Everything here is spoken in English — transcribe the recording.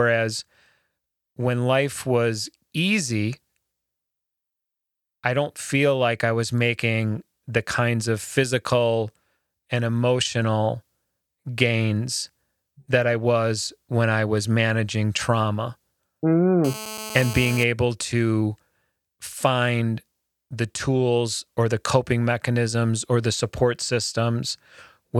whereas when life was easy. I don't feel like I was making the kinds of physical and emotional gains that I was when I was managing trauma mm. and being able to find the tools or the coping mechanisms or the support systems,